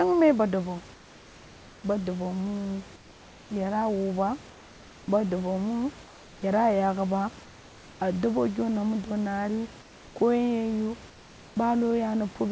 badoba badoba mu yara wub a, badoba mu yara yahghi ba a dobo gyo namu donari ko yan yayu balo yani pube,